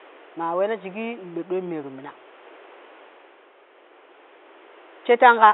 maa weena shigi in berdoi in meerun mina, she tanga